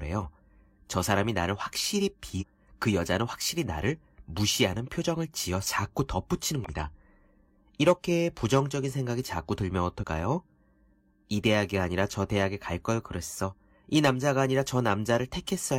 거래요. 저 사람이 나를 확실히 그 여자는 확실히 나를 무시하는 표정을 지었어. 자꾸 덧붙이는 겁니다. 이렇게 부정적인 생각이 자꾸 들면 어떻게 할까요? 이 대학이 아니라 저 대학에 갈 걸 그랬어. 이 남자가 아니라 저 남자를 택했어야